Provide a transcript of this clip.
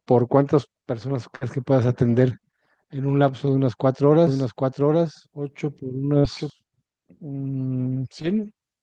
por cuántas personas crees que puedas atender en un lapso de unas cuatro horas. Ocho por unas mm, cien,